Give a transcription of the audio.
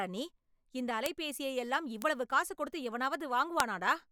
நீ? இந்த அலைபேசியையெல்லாம் இவ்வளவு காசு கொடுத்து எவனாவது வாங்குவானாடா!